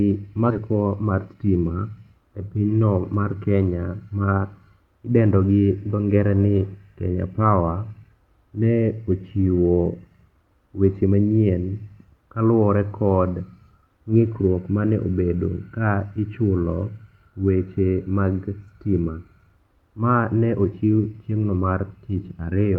teko mar stima e pinyno mar Kenya ma idendo gi dho ngere ni kenya power, ne ochiwo weche manyien kaluwore kod ng'ikruok mane obedo ka ichulo weche mag stima. Ma ne ochiw chieng'no mar tich ariyo